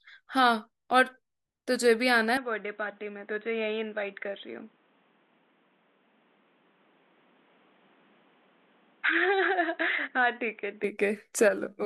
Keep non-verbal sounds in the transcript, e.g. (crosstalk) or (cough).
हाँ और तुझे भी आना है बर्थडे पार्टी में तुझे यही इनवाइट कर रही हूँ (laughs) हाँ ठीक है ठीक है चलो